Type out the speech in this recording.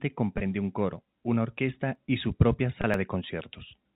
comprende un coro, una orquesta y su propia sala de conciertos.